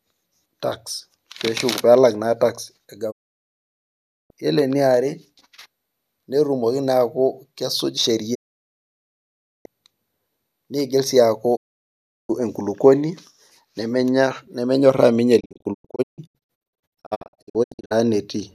tax, pelak naa tax e Yiolo eniare, netumoki naa aku kesuj sheria Nigil si aku enkulukuoni, nemenyorraa minyeli enkulukuoni, ah ewoji taa netii.